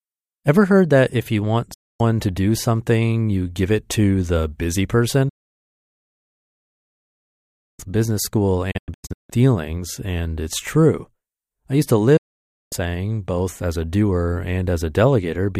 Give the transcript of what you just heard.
Ever heard that if you want someone to do something, you give it to the busy person? both business school and business dealings, and it's true. I used to live saying, both as a doer and as a delegator,